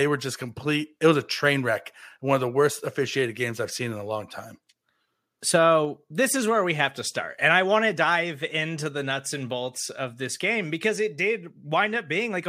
were just complete. It was a train wreck. One of the worst officiated games I've seen in a long time. So this is where we have to start, and I want to dive into the nuts and bolts of this game because it did wind up being like a